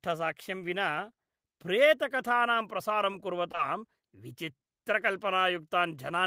विना प्रेतकथानां प्रसारं कुर्वतां विचित्रकल्पनायुक्तान् जनान्